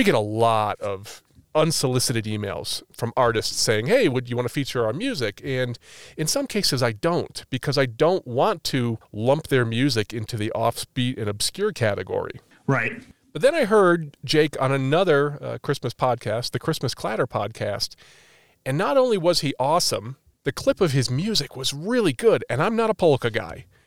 get a lot of unsolicited emails from artists saying, "Hey, would you want to feature our music?" And in some cases I don't because I don't want to lump their music into the offbeat and obscure category. Right. But then I heard Jake on another uh, Christmas podcast, the Christmas Clatter podcast. And not only was he awesome, the clip of his music was really good. And I'm not a polka guy,